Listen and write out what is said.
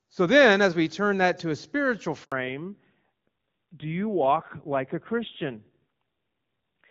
So then, as we turn that to a spiritual frame, do you walk like a Christian?